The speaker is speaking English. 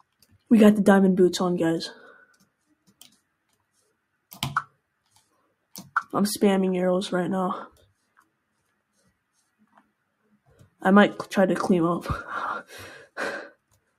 We got the diamond boots on, guys. I'm spamming arrows right now. I might try to clean up.